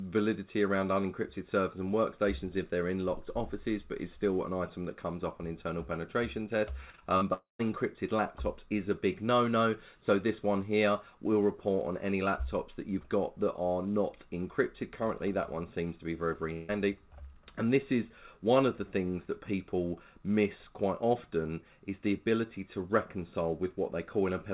validity around unencrypted servers and workstations if they're in locked offices, but it's still an item that comes up on internal penetration tests. Um, but unencrypted laptops is a big no-no. So this one here will report on any laptops that you've got that are not encrypted currently. That one seems to be very, very handy. And this is one of the things that people miss quite often is the ability to reconcile with what they call in a